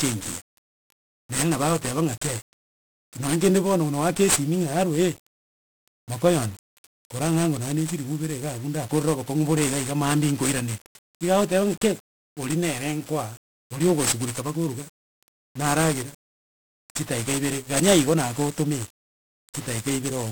enginya, na ere nabo agoteba ng'a kei, ki nonye kende bono na oeaka esimi ng'a aroo eh, mokoyone, korang'a ango nonye na echiribu ibere iga abwo ndakorera obokong'u bore igaiga mambia nkoiraneri, iga agoteba ng'a kei, oria nere nkoa, oria okosugurika mpaka oruga, naragera, chidaeka ibere, ganya igo nagootomeire, chidaeka ibere